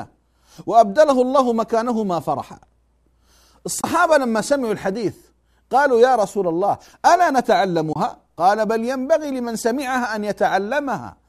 وأبدله الله مكانهما فرحا الصحابة لما سمعوا الحديث قالوا يا رسول الله ألا نتعلمها قال بل ينبغي لمن سمعها أن يتعلمها